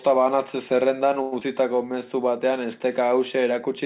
banatze-zerrendan utzitako mezu batean esteka hauxe erakutsi